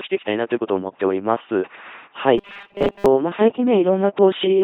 していきたいなということを思っております。はい。えっ、ー、と、まあ、最近ね、いろんな投資